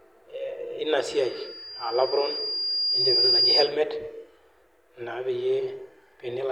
ina siai aa olapron niinchop entoki naji cs[ helmet]cs naa peye tenelo